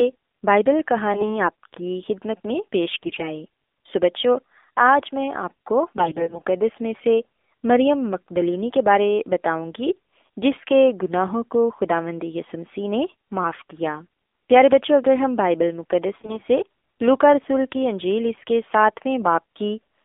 Bible کہانی آپ کی خدمت میں پیش کی جائے سو بچوں آج میں آپ کو بائبل مقدس میں سے مریم مقدلینی کے بارے بتاؤں گی جس کے گناہوں کو خدا مند یسمسی نے معاف کیا پیارے بچوں اگر ہم بائبل مقدس میں سے لوکا رسول کی انجیل اس کے ساتویں باپ کی